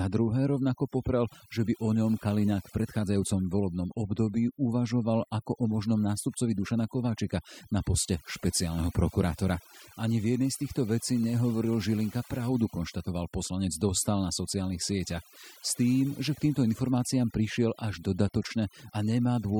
za druhé rovnako poprel, že by o ňom Kalinák v predchádzajúcom volebnom období uvažoval ako o možnom nástupcovi Dušana Kováčika na poste špeciálneho prokurátora. Ani v jednej z týchto vecí nehovoril Žilinka pravdu, konštatoval poslanec Dostal na sociálnych sieťach. S tým, že k týmto informáciám prišiel až dodatočne a nemá